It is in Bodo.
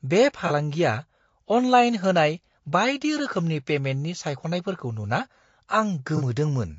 बे फालांगिआ अनलाइन होनाय बायदि रोखोमनि पेमेन्टनि सायख'नायफोरखौ नुना आं गोमोदोंमोन!